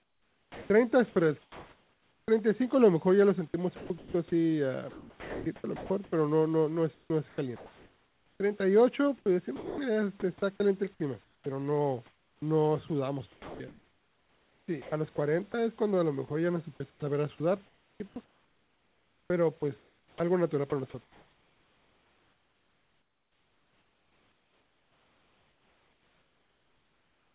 Sí, 30 es fresco. treinta y cinco a lo mejor ya lo sentimos un poquito así ah, calientito a lo mejor, pero no, no, no es, no es caliente. Treinta y ocho pues decimos, ah, mira, está caliente el clima, pero no, no sudamos todavía. Sí, a los 40 es cuando a lo mejor ya nos empiezas a ver a sudar un poquito, pero pues algo natural para nosotros.